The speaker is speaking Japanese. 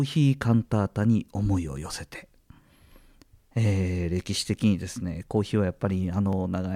ーヒーカンタータに思いを寄せて、えー、歴史的にですねコーヒーはやっぱりあの長